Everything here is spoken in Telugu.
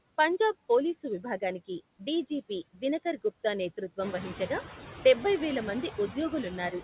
పంజాబ్ పోలీసు విభాగానికి D G P Dinkar Gupta నేతృత్వం వహించగా, డబ్బై వేల మంది ఉద్యోగులున్నారు.